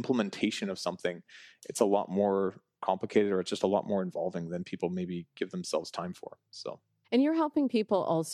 implementation of something, it's a lot more complicated or it's just a lot more involving than people maybe give themselves time for. So and you're helping people also